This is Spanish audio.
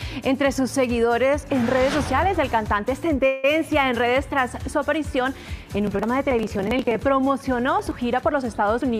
entre sus seguidores en redes sociales. El cantante es tendencia en redes tras su aparición en un programa de televisión en el que promocionó su gira por los Estados Unidos